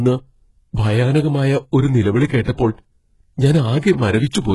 നിന്ന് ഭയാനകമായ ഒരു നിലവിളി കേട്ടപ്പോൾ ഞാനാകെ മരവിച്ചു